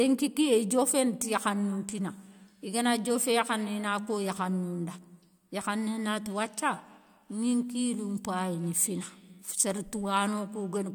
linki kiyé idioféne ti yakhanou mpina, igana diofé yakhanou ina ko yakhanou nda, yakhanou nati wathia ŋi nkilou mpayini fina sér touwano kou gane,